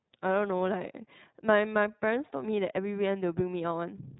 I don't know like my my parents told me that every weekend they will bring me out one